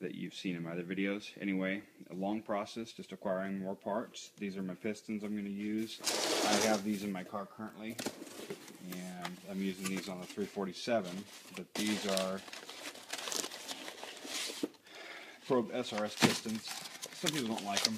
that you've seen in my other videos. Anyway, a long process, just acquiring more parts. These are my pistons I'm going to use. I have these in my car currently, and I'm using these on the 347, but these are probe SRS pistons. Some people don't like them.